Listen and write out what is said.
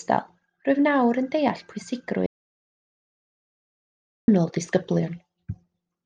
ogystal, rwyf nawr yn deall pwysigrwydd diwylliannol disgyblion